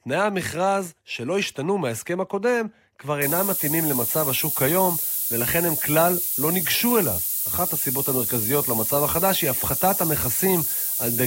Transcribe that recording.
תנאי המכרז שלא השתנו מההסכם הקודם כבר אינם מתאימים למצב השוק כיום, ולכן הם כלל לא ניגשו אליו. אחת הסיבות המרכזיות למצב החדש היא הפחתת המכסים על דגי